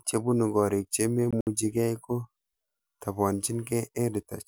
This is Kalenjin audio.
chepunu korik che maimuchikei ko tabanchikei EdTech